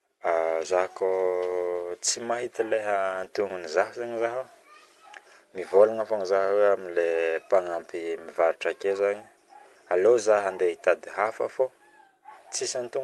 Zaho koa tsy mahita lay antogniny zaho zaigny zaho mivolagna fogna zaho amle mpagnampy mivarotra akeo aleo zaho andeha itady hafa foa tsisy antognona